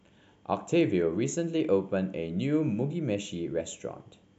Octavio recently opened a new Mugi Meshi Restaurant